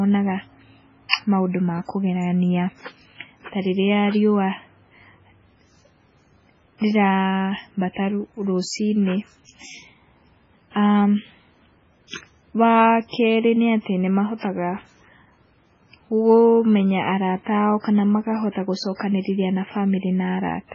monaga maũndũ ma kũgegania, ta rĩrĩa riũa rĩrambata rũcinĩ. Wakerĩ nĩ atĩ nĩmahotaga kũmenya arata ao kana makahota gũcokanĩrĩria na bamĩrĩ na arata.